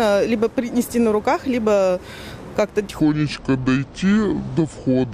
либо принести на руках, либо как-то тихонечко дойти до входа.